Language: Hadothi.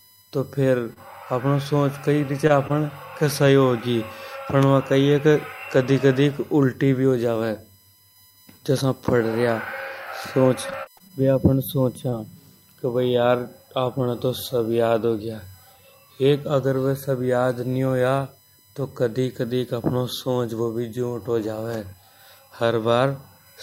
तो आपन सोच कई ऋचा के सई होगी पन व कई हे के कदी कड़की उल्टी भी हो जावे। अभी आपन सोचा के आपने तो सब याद हो गया । एक अगर वे सब याद नि होया तो कदी कदी अपहणों सोचबो भी गलत हो जावे। हर बार